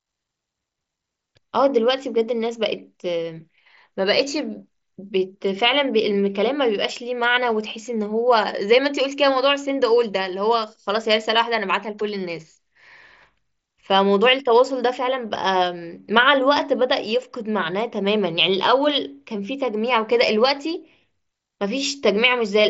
اه دلوقتي بجد الناس بقت ما بقتش بت... فعلا ب... الكلام ما بيبقاش ليه معنى وتحسي ان هو زي ما انتي قلت كده موضوع السند اول ده اللي هو خلاص هي رسالة واحدة انا ابعتها لكل الناس فموضوع التواصل ده فعلا بقى مع الوقت بدأ يفقد معناه تماما يعني الاول كان في تجميع وكده دلوقتي مفيش تجميع مش زي